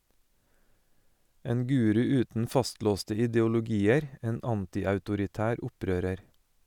En guru uten fastlåste ideologier, en antiautoritær opprører.